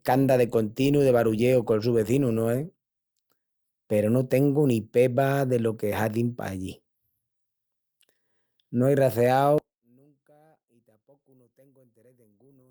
qu'anda de continu de barulleu col su vezinu, no es? Peru no tengu ni peba delo que hazin pallí. No ei raceau nunca i tapocu no tengu enterès dengunu